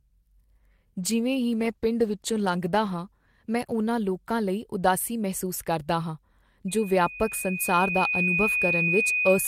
ਜਿਵੇਂ ਹੀ ਮੈਂ ਪਿੰਡ ਵਿੱਚੋਂ ਲੰਘਦਾ ਹਾਂ, ਮੈਂ ਉਨ੍ਹਾਂ ਲੋਕਾਂ ਲਈ ਉਦਾਸੀ ਮਹਿਸੂਸ ਕਰਦਾ ਹਾਂ ਜੋ ਵਿਆਪਕ ਸੰਸਾਰ ਦਾ ਅਨੁਭਵ ਕਰਨ ਵਿੱਚ ਅਸਮਰੱਥ